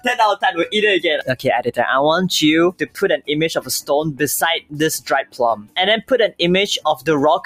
10 out of 10, we'll eat it again. Okay, editor, I want you to put an image of a stone beside this dried plum. And then put an image of the rock